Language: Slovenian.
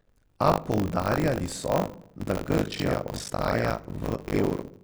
A poudarjali so, da Grčija ostaja v evru.